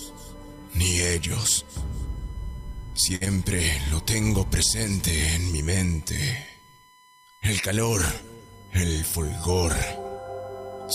ni ellos. Siempre lo tengo presente en mi mente. El calor el fulgor,